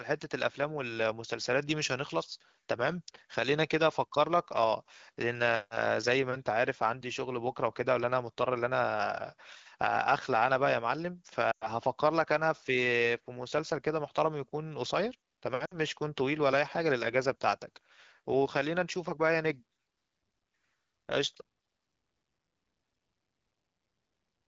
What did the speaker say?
حتة الافلام والمسلسلات دي مش هنخلص تمام خلينا كده افكر لك اه لان آه، زي ما انت عارف عندي شغل بكرة وكده ولا انا مضطر ان انا آه، اخلع انا بقى يا معلم فهفكر لك انا في في مسلسل كده محترم يكون قصير تمام مش يكون طويل ولا اي حاجة للاجازة بتاعتك وخلينا نشوفك بقى يا نجم قشطة